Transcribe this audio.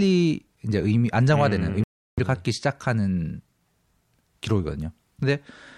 빨리 이제 의미 안정화되는 음. 의미를 갖기 시작하는 기록이거든요. 근데